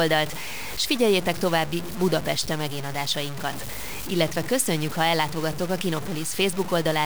oldalt, s figyeljétek további Budapest Temegén adásainkat – illetve köszönjük, ha ellátogattok a Kinopolis Facebook oldalára,